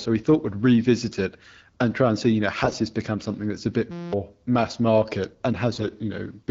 so we thought we'd revisit it and try and see, you know, has this become something that's a bit more mass market, and has it, you know,